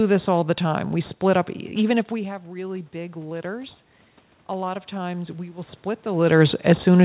this all the time. We split up, even if we have really big litters, a lot of times we will split the litters as soon